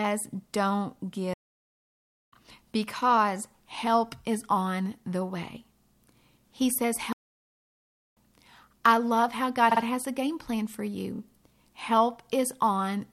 says, don't give because help is on the way. He says, Help I love how God has a game plan for you. Help is on